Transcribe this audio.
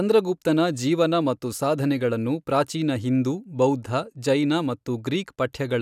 ಚಂದ್ರಗುಪ್ತನ ಜೀವನ ಮತ್ತು ಸಾಧನೆಗಳನ್ನು ಪ್ರಾಚೀನ ಹಿಂದೂ, ಬೌದ್ಧ, ಜೈನ ಮತ್ತು ಗ್ರೀಕ್ ಪಠ್ಯಗಳಲ್ಲಿ